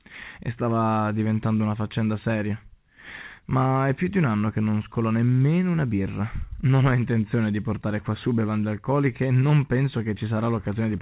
e stava diventando una faccenda seria ma è più di un anno che non scolo nemmeno una birra. Non ho intenzione di portare qua su bevande alcoliche e non penso che ci sarà l'occasione di